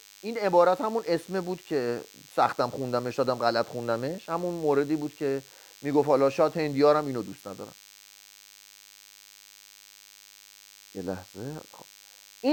این عبارت همون اسمه بود که سختم خوندمش دادم غلط خوندمش همون موردی بود که میگفت حالا شاد هندیارم اینو دوست ندارم یه لحظه خب. این